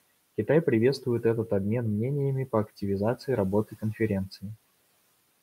Китай приветствует этот обмен мнениями по активизации работы Конференции.